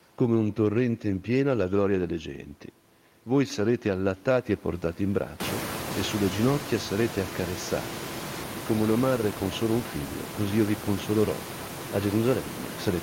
come un torrente in piena la gloria delle genti. Voi sarete allattati e portati in braccio, e sulle ginocchia sarete accarezzati. Come una madre consola un figlio, così io vi consolerò. A Gerusalemme sarete